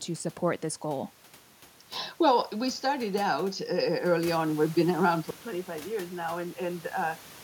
to support this goal? Well, we started out uh, early on. We've been around for 25 years now, and and uh,